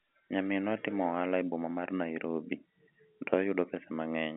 nyaminwa timo ohala e boma mar Nairobi to oyudo pesa mang'eny